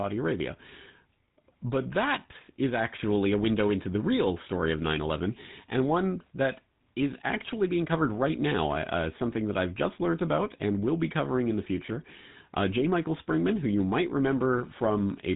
Saudi Arabia. But that is actually a window into the real story of 9 11, and one that is actually being covered right now, uh, uh something that I've just learned about and will be covering in the future. Uh, J. Michael Springman, who you might remember from a